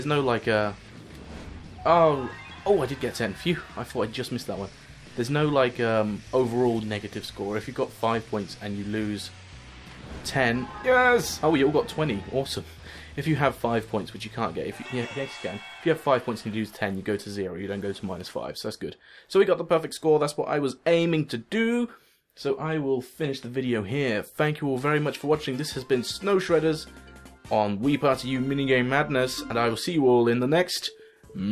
no like a... Uh, oh, Oh, I did get 10. Phew, I thought I just missed that one. There's no, like, um, overall negative score. If you've got 5 points and you lose 10... Yes! Oh, you all got 20. Awesome. If you have 5 points, which you can't get, if you, yeah, yes, you can. If you have 5 points and you lose 10, you go to 0. You don't go to minus 5, so that's good. So we got the perfect score. That's what I was aiming to do. So I will finish the video here. Thank you all very much for watching. This has been Snow Shredders on Wii Party U Minigame Madness, and I will see you all in the next